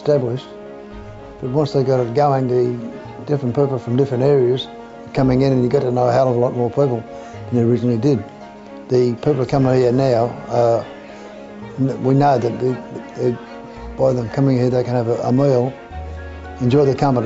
established, but once they got it going, the different people from different areas coming in and you got to know a hell of a lot more people than you originally did. The people coming here now, uh, we know that the, the by them coming here, they can have a, a meal, enjoy the company,